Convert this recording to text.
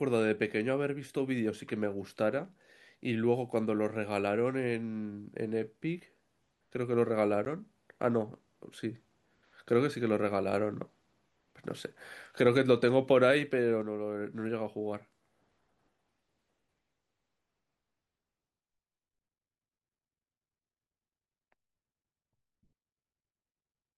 recuerdo de pequeño haber visto vídeos y que me gustara. Y luego cuando los regalaron en, en Epic, creo que lo regalaron. Ah, no, sí, creo que sí que lo regalaron, ¿no? Pues no sé. Creo que lo tengo por ahí, pero no lo, he- no he llegado a jugar.